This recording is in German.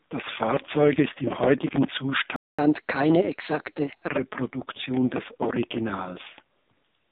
Das Fahrzeug ist im heutigen Zustand keine exakte Reproduktion des Originals.